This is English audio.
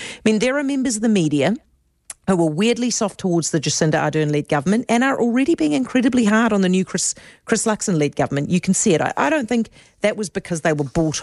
I mean, there are members of the media who were weirdly soft towards the Jacinda Ardern led government and are already being incredibly hard on the new Chris, Chris Luxon led government. You can see it. I, I don't think that was because they were bought